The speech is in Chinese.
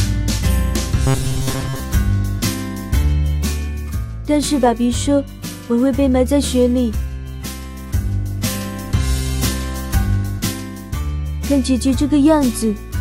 但是爸比说我会被埋在雪里。看姐姐这个样子，